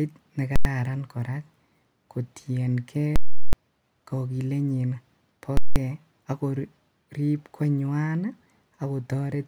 nakararan missing kotienge kokilenyin bo gee ako riib konywan ako toretbiik